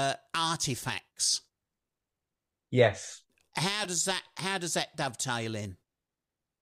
artifacts. Yes. How does that how does that dovetail in?